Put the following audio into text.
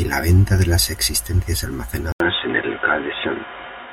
y la venta de las existencias almacenadas en el local de St.